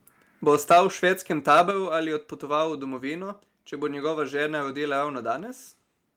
Bo ostal v švedskem taboru ali odpotoval v domovino, če bo njegova žena rodila ravno danes?